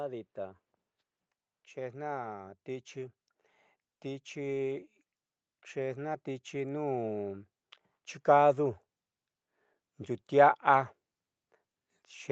dita xeejna tichi tichi xeejna tichi nuun chikadu ndiuutiaa